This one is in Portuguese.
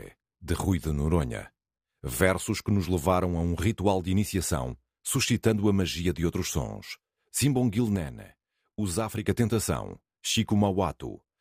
é é, de Rui de Noronha. Versos que nos levaram a um ritual de iniciação, suscitando a magia de outros sons. Simbongil Nene, Os África Tentação, Chico Mauato,